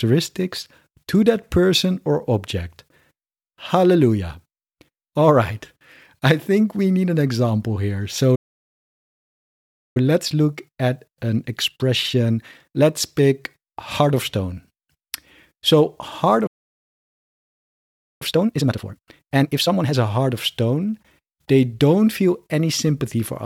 characteristics to that person or object. Hallelujah. All right, I think we need an example here. So let's look at an expression. Let's pick heart of stone. So, heart of stone is a metaphor. And if someone has a heart of stone, they don't feel any sympathy for